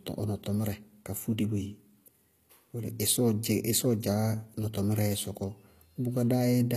ɔ nɔtɔmírɛ ka fú dɩ boé. Kóde ɩsɔɔ dze ɩsɔɔ dzaáá nɔtɔmírɛɛ sɔkɔ, bʋbá dáá yɛ